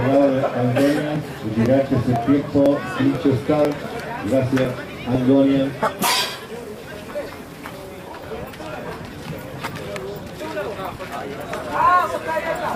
encargado de Andonia, llegaste ese tiempo, dicho está. Gracias, Andonia.